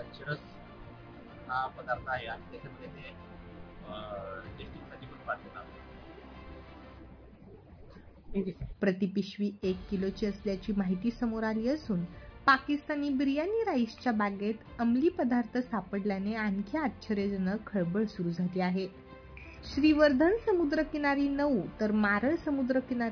चिरस हा पदार्थ आहे आणि त्याच्यामध्ये ते टेस्टिंगसाठी पण पाठवत आहोत प्रतिपिशवी एक किलोची असल्याची माहिती समोर आली असून पाकिस्तानी बिर्याणी राईसच्या बागेत अंमली पदार्थ सापडल्याने आणखी आश्चर्यजनक खळबळ सुरू झाली आहे श्रीवर्धन समुद्रकिनारी नऊ तर मारळ समुद्रकिनारी